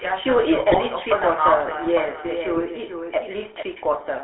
she will eat at least three quarter yes she will eat at least three quarter